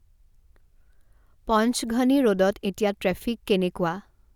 পঞ্চঘনী ৰ'ডত এতিয়া ট্ৰেফিক কেনেকুৱা